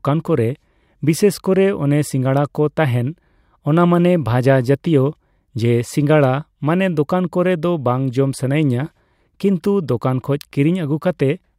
ᱡᱚᱠᱟᱱ ᱠᱚᱨᱮ, ᱵᱤᱥᱮᱥ ᱠᱚᱨᱮ ᱚᱱᱮ ᱥᱤᱸᱜᱲᱟ ᱠᱚ ᱛᱟᱦᱮᱸᱱ ᱚᱱᱟ ᱢᱟᱱᱮ ᱵᱷᱟᱡᱟ ᱡᱟᱛᱤᱭᱚ᱾ ᱡᱮ ᱥᱤᱸᱜᱟᱲᱟ, ᱢᱟᱱᱮ ᱫᱚᱠᱟᱱ ᱠᱚᱨᱮ ᱫᱚ ᱵᱟᱝ ᱡᱚᱢ ᱥᱟᱱᱟᱭᱤᱧᱟ᱾ ᱠᱤᱱᱛᱩ ᱫᱚᱠᱟᱱ ᱠᱷᱚᱡ ᱠᱤᱨᱤᱧ ᱟᱹᱜᱩ ᱠᱟᱛᱮ